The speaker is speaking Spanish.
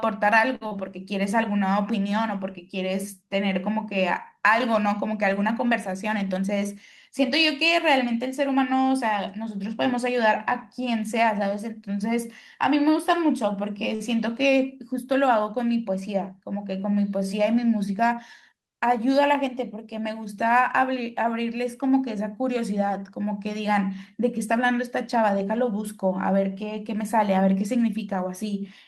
aportar algo, porque quieres alguna opinión o porque quieres tener como que a- algo, ¿no? Como que alguna conversación, entonces... Siento yo que realmente el ser humano, o sea, nosotros podemos ayudar a quien sea, ¿sabes? Entonces, a mí me gusta mucho porque siento que justo lo hago con mi poesía, como que con mi poesía y mi música ayuda a la gente porque me gusta abri- abrirles como que esa curiosidad, como que digan, ¿de qué está hablando esta chava? Déjalo busco, a ver qué, qué me sale, a ver qué significa o así.